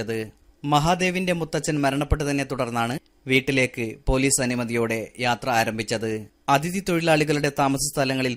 മഹാദേവിന്റെ മുത്തച്ഛൻ മരണപ്പെട്ടതിനെ തുടർന്നാണ് വീട്ടിലേക്ക് പോലീസ് അനുമതിയോടെ യാത്ര ആരംഭിച്ചത് അതിഥി തൊഴിലാളികളുടെ താമസ സ്ഥലങ്ങളിൽ